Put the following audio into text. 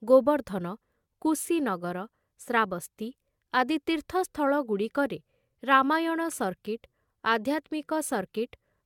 ଗୋବର୍ଦ୍ଧନ, କୁଶୀନଗର, ଶ୍ରାବସ୍ତୀ ଆଦି ତୀର୍ଥ ସ୍ଥଳଗୁଡ଼ିକରେ ରାମାୟଣ ସର୍କିଟ୍‌, ଆଧ୍ୟାତ୍ମିକ ସର୍କିଟ,